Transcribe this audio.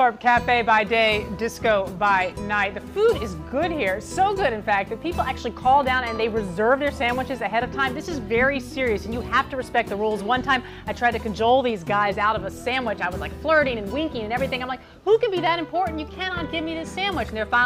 Corp cafe by day, disco by night. The food is good here, so good in fact, that people actually call down and they reserve their sandwiches ahead of time. This is very serious and you have to respect the rules. One time I tried to cajole these guys out of a sandwich. I was like flirting and winking and everything. I'm like, who can be that important? You cannot give me this sandwich. And they're finally